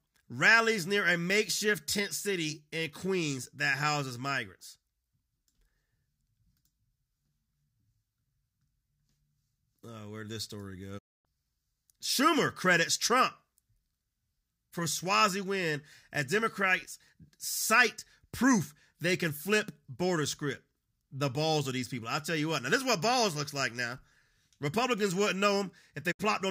rallies near a makeshift tent city in Queens that houses migrants. Oh, where'd this story go? Schumer credits Trump for Suozzi win as Democrats cite proof they can flip border script. The balls of these people. I'll tell you what. Now, this is what balls looks like now. Republicans wouldn't know them if they plopped on